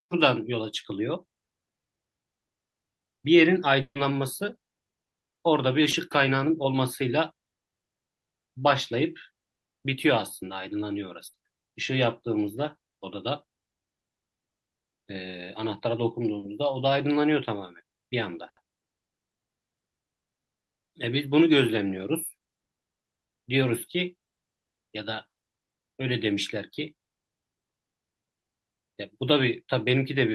şuradan yola çıkılıyor. Bir yerin aydınlanması orada bir ışık kaynağının olmasıyla başlayıp bitiyor aslında aydınlanıyor orası. Işığı yaptığımızda odada e, anahtara dokunduğumuzda oda aydınlanıyor tamamen bir anda. E, biz bunu gözlemliyoruz. Diyoruz ki ya da öyle demişler ki Ya bu da bir, tabii benimki de bir